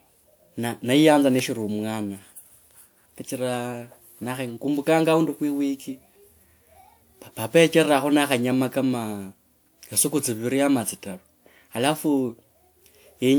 nayjyanza neshiri. Mwana kachira nakha, ngumbukanga aundi khwi wiki papa yachererakho na khanyama ka tsi suku tsiviri no tsitaru, alafu